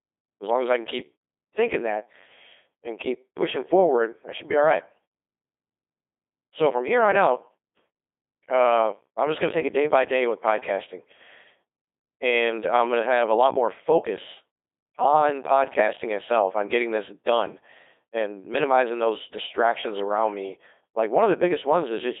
As long as I can keep thinking that and keep pushing forward, I should be all right. So from here on out, uh, I'm just going to take it day by day with podcasting. And I'm going to have a lot more focus on podcasting itself, on getting this done and minimizing those distractions around me. Like one of the biggest ones is just